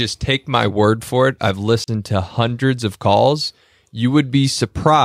just take my word for it, I've listened to hundreds of calls. You would be surprised